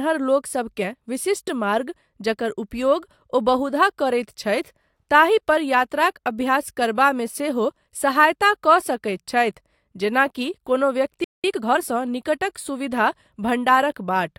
लोकसबकेँ विशिष्ट मार्ग, जकर उपयोग ओ बहुधा करैत छथि, ताहि पर यात्राक अभ्यास करबामे सेहो सहायता कऽ सकैत छथि, जेना कि कोनो व्यक्तिक घरसँ निकटक सुविधा भण्डारक बाट।